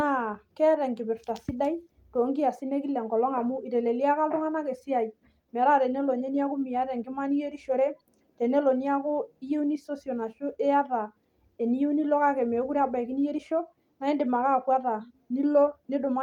naa keata enkipirta sidai toonkiasin e  kila enkolong' amu eiteleliaki iltung'anak esiai metaa tenelo ninye neaku miata enkima niyierishore, tenelo niaku iyou nisosion ashu iata eniyou nilo kake mekure ebaiki niyierisho naaindim ake akuata nilo nidumaki